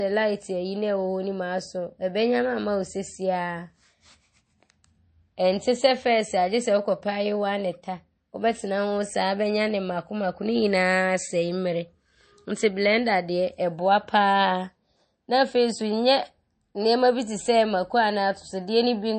kanea ayi no a ɔwɔ hɔ ne mu asɔ. Ɔbɛnyam aama wo seesei ara. Ɔnte sɛ kane no, agye sɛ wokɔfa ayowa ne ta. Wobɛtena hoo saaa. Wobɛnyam no mmaako mmaako. Ne nyinaa sɛe mmerɛ nti belɛnda deɛ, ɔboa pa ara. Ne afei so nyɛ nnoɔma bi te sɛ mako anaa gyeenee bi